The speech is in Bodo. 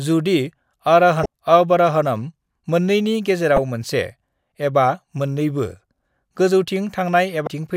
"जुदि आर'हणम, आवर'हणम मोननैनि गेजेराव मोनसे, एबा मोननैबो, गोजौथिं थांनाय गाहायथिं